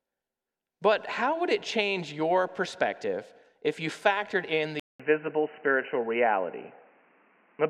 but how would it change your perspective if you factored in the invisible spiritual reality? The